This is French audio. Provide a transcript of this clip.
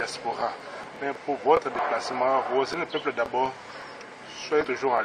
diaspora. Mais pour votre déplacement, vous le peuple d'abord, soyez toujours en